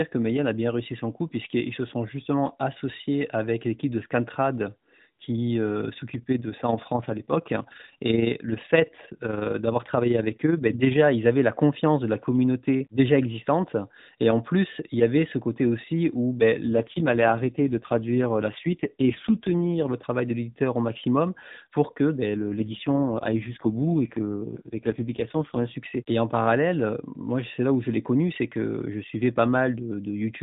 que Mayan a bien réussi son coup puisqu'ils se sont justement associés avec l'équipe de Scantrad qui euh, s'occupait de ça en France à l'époque. Et le fait euh, d'avoir travaillé avec eux, ben déjà, ils avaient la confiance de la communauté déjà existante. Et en plus, il y avait ce côté aussi où ben, la team allait arrêter de traduire euh, la suite et soutenir le travail de l'éditeur au maximum pour que ben, l'édition aille jusqu'au bout et que, et que la publication soit un succès. Et en parallèle, moi, c'est là où je l'ai connu, c'est que je suivais pas mal de,